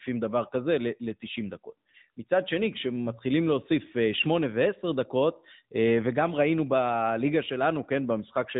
דבר כזה ל-90 דקות. מצד שני, כשמתחילים להוסיף 8 ו-10 דקות, וגם ראינו בליגה שלנו, כן, במשחק